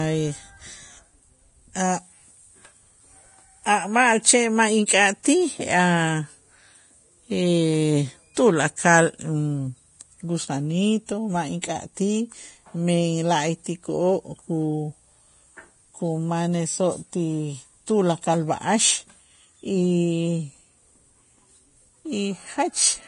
a' a' b'a'alche' ma' inka'tij a tulakal gusanito ma' ink'atij, men la'ayti' ku'o' ku- kumanesoo' ti tulakal b'a'ax y- y jach